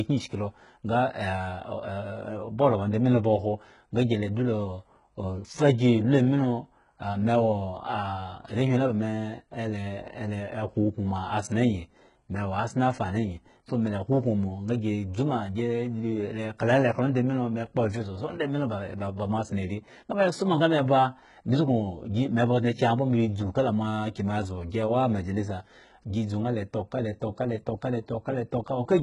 kyen ishki lo nga obolo ba ondami lo okhwo nga gi dzu le se gi e lu ami lo ame wo arewhi la bu me ele ele khwo ukum ma asenal nyi me asnal fans nyi so me le khwo ukun mo nga gi dzu ma gi lule kla lo onda mi lo me kpo ovge sosai mi lo ba mo asenal ari nga me soo nga ba me sukun me ba odne kye ambo suikun dzu kala moki mezbo gi wo amajalisa gi dzu ma la toh oka le toh oka le toh oka le toh oka le toh oka le toh oka oka